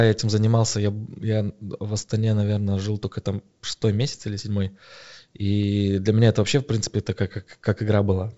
я этим занимался, я, я в Астане, наверное, жил только там шестой месяц или седьмой. И для меня это вообще, в принципе, такая как, как игра была.